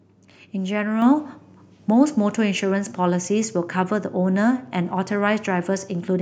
in general most motor insurance policies will cover the owner and authorised drivers including